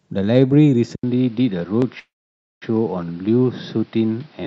the library recently did a roadshow on Lu Suitin and Phay